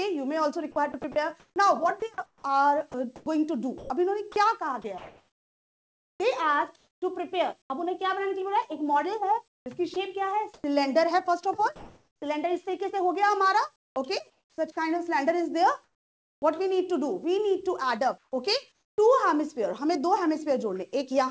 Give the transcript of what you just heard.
you may also require to prepare now what they are going to do अब इन्होंने क्या कहा गया है दे आज टू प्रिपेयर अब उन्हें क्या बनाने की बोला एक मॉडल है जिसकी शेप क्या है सिलेंडर है फर्स्ट ऑफ ऑल सिलेंडर इस तरीके से हो गया हमारा okay such kind of cylinder is there what we need to do we need to add up okay two hemisphere हमें दो हेमिस्फीयर जोड़ने एक यहां